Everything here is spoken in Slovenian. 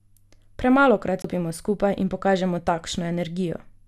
Premalokrat stopimo skupaj in pokažemo takšno energijo.